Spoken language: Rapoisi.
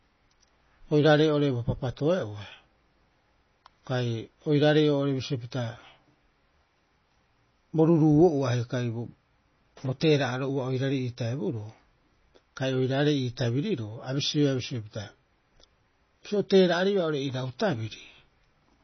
oirarei oo'ore bo papato'e'ua kai oiraarei oo'ore bisio pita bo ruruu'o'ua kai bo teera'aro'oa oiraarei ii taiburoo kai oiraarei ii tabiriroo. A bisioea bisio pita, bisio o teera'aribaa oo'ore irau tabiri